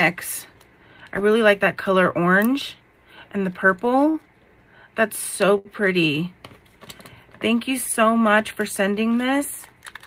mix. I really like that color orange and the purple. That's so pretty. Thank you so much for sending this.